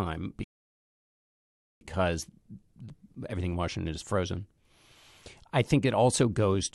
time because everything in Washington is frozen. I think it also goes